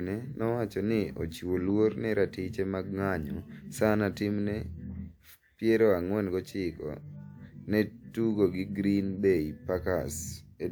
nowacho ni ochiwo luor ne ratiche mar ng'anyo sana timne 49ers ne tugo gi Green Bay Packers e